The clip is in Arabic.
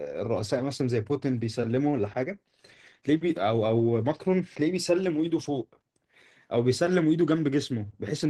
الرؤساء مثلا زي بوتين بيسلموا لحاجه تلاقيه بي او او ماكرون تلاقيه بيسلم وايده فوق او بيسلم وايده جنب جسمه بحيث ان